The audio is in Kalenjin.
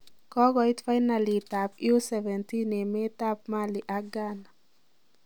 Kogoiit fainalit ab U17 emet ab Mali ak Ghana.